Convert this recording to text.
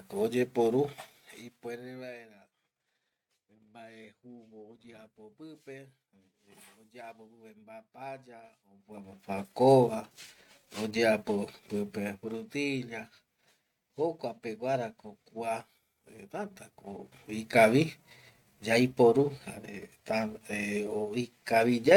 oyeporu ipuere vaera mbae jugo oyeapo pipe, oyeapo pipe mbapaya, pakova oyeapo pipe frutilla jokua peguarako kua tätako ikavi yaiporu ikaviyaeko